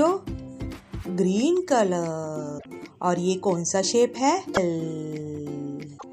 green colour और ये कौन सा शेप है